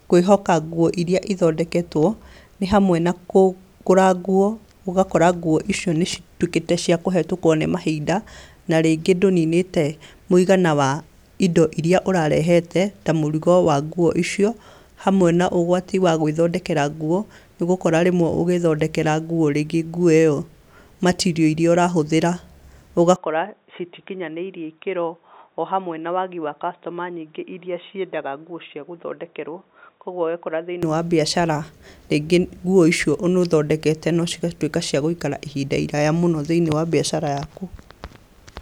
kwĩhoka nguo iria ithondeketwo nĩ hamwe na kũgũra nguo, ũgakora nguo icio nĩ citwĩkĩte cia kũhetũkwo nĩ mahinda na rĩngĩ ndũninĩte mũigana wa indo iria ũrarehete ta mũrigo wa nguo icio hamwe na ũgwati wa gwĩthondekera nguo, nĩũgũkora rĩmwe ũgĩthondekera nguo, rĩngĩ nguo ĩyo matiriũ iria ũrahũthĩra ũgakora citikinyanĩirie ikĩro o hamwe na wagi wa cacitoma nyingĩ iria ciendaga nguo cia gũthondekerwo, kũoguo wekora thĩiniĩ wa mbiacara rĩngĩ nguo icio nĩũthondekete na cigatuĩka cia gũikara ihinda iraya mũno thĩiniĩ wa mbiacara yaku.